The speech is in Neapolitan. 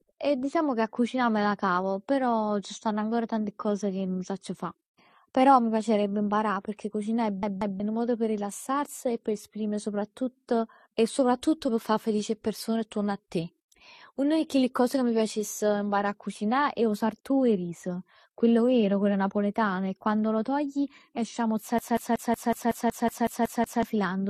E diciamo che a cucinà me la cavo, però ci stanno ancora tanti cos ca nun sacc fa. Però mi piacerebbe imparà, pecchè cucinà è bella, nu modo p' rilassarsi e per esprimere soprattutto e soprattutto p' fa felici 'e persone attuorn a te. Uno 'e chelle cose ca m' piacess imparà a cucinà è 'o sartù 'e ris. Quello vero, quello napoletano e quando lo togli esce 'a mozzarella filante,